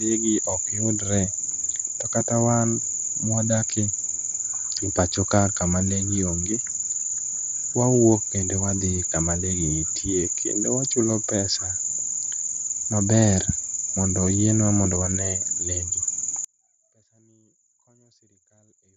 gigi ok yudre to kata wan mwadakie pacho ka kama lee gi onge, wawuok kendo wadhi kama lee gi nitie, kendo wachulo pesa maber mondo oyienwa mondo wane lee gi.